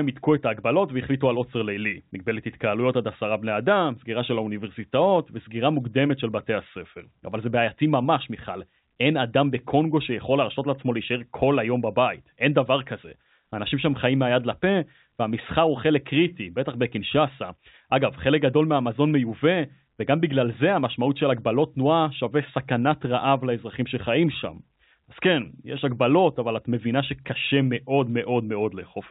עיתקו את ההגבלות והחליטו על עוצר לילי. מגבלת התקהלויות עד עשרה בני אדם, סגירה של האוניברסיטאות וסגירה מוקדמת של בתי הספר. אבל זה בעייתי ממש, מיכל. אין אדם בקונגו שיכול להרשות לעצמו להישאר כל היום בבית. אין דבר כזה. האנשים שם חיים מהיד לפה, והמסחר הוא חלק קריטי, בטח בקינשאסה. אגב, חלק גדול מהמזון מיובא, וגם בגלל זה המשמעות של הגבלות תנועה שווה סכנת רעב לאזרחים שחיים שם. אז כן, יש הגבלות, אבל את מבינה שקשה מאוד מאוד מאוד לאכוף